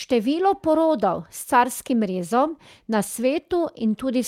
Število porodov s carskim rezom na svetu in tudi